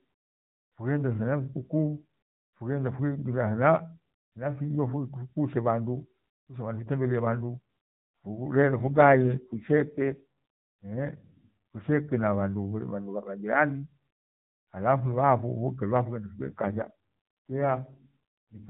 fughendie hena thikukuu fughende fuingie hena kijo fukushe bhandu futembelie bhandu fugaye fusheke fushehe na bhandu lubhaha fughekasha kyeya